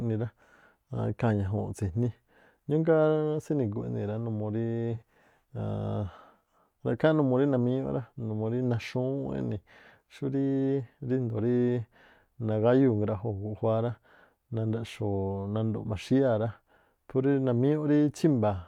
eꞌni rá aan ikhaa̱ ñajuu̱n tsi̱jní. Ñúújngáá tsíni̱gu̱ꞌ eꞌnii̱ rá rá̱, ra̱kháá numuu rí namíñúꞌ, numuu rí naxúŋúú ú eꞌnii̱, xúrí rindoo̱ nagáyúu̱ ngraꞌjoo̱ guꞌguáá ra, nnda̱xo̱o̱ nando̱ꞌ mba̱xíyáa̱ rá phú rí namíñúꞌ rí chímba̱a̱,